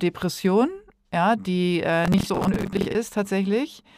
Depression, ja, die äh, nicht so unüblich ist tatsächlich